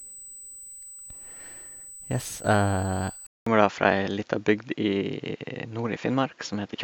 Yes, jeg kommer da fra ei lita bygd i nord i Finnmark som heter